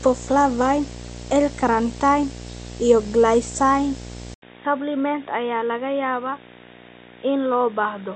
Riboflavin, L carnitine iyo glycine supplements ayaa laga yaabaa in loo baahdo.